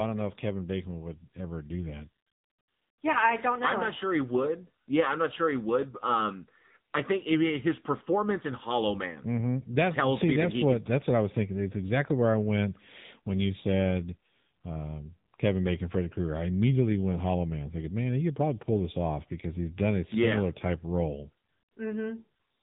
I don't know if Kevin Bacon would ever do that. Yeah, I don't know. I'm not sure he would. Yeah, I'm not sure he would. Um, I think his performance in Hollow Man mm-hmm. that's, tells see, me that's that what could... that's what I was thinking. It's exactly where I went when you said um, Kevin Bacon, Freddy Krueger, I immediately went Hollow Man, thinking, man, he could probably pull this off because he's done a similar yeah. type role. Mm-hmm.